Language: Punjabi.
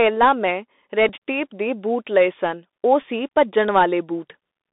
ਪਹਿਲਾਂ ਮੈਂ ਰੈੱਡਟੇਪ ਦੇ ਬੂਟ ਲਏ ਸਨ, ਉਹ ਸੀ ਭੱਜਣ ਵਾਲ਼ੇ ਬੂਟ